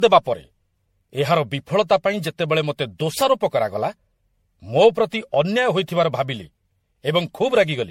ନଦେବା ପରେ, ଏହାର ବିଫଳତା ପାଇଁ ଯେତେବେଳେ ମୋତେ ଦୋଷାରୋପ କରାଗଲା, ମୋ ପ୍ରତି ଅନ୍ୟାୟ ହୋଇଥିବାର ଭାବିଲି ଏବଂ ଖୁବ୍ ରାଗିଗଲି